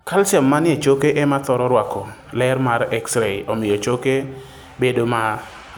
Calcium manie choke ema thoro rwako ler mar X ray, omiyo choke bedo ma